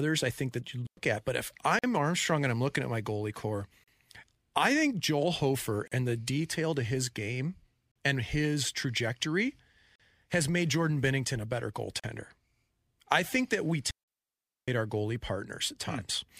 others I think that you look at, but if I'm Armstrong and I'm looking at my goalie core, I think Joel Hofer and the detail to his game and his trajectory has made Jordan Binnington a better goaltender. I think that we tend our goalie partners at times. Mm.